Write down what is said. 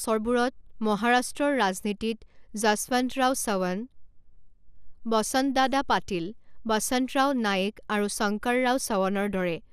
বছৰবোৰত, মহাৰাষ্ট্ৰৰ ৰাজনীতিত যশৱন্তৰাও চৱন, বসন্তদাদা পাটিল, বসন্তৰাও নায়েক আৰু শংকৰৰাও চৱনৰ দৰে